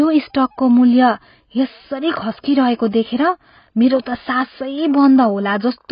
स्टकको मूल्य यसरी खस्किरहेको देखेर मेरो त सासै बन्द होलाजस्तो